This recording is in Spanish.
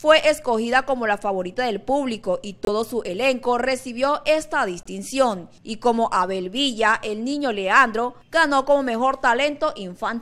fue escogida como la favorita del público y todo su elenco recibió esta distinción. Y como Abel Villa, el niño Leandro, ganó como mejor talento infantil.